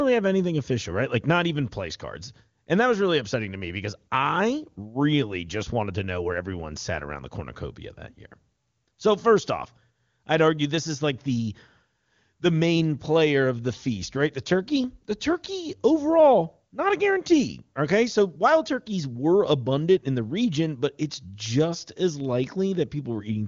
really have anything official, right? Like not even place cards, and that was really upsetting to me because I really just wanted to know where everyone sat around the cornucopia that year. So first off, I'd argue this is like the the main player of the feast, right? The turkey, the turkey overall, not a guarantee. Okay. So wild turkeys were abundant in the region, but it's just as likely that people were eating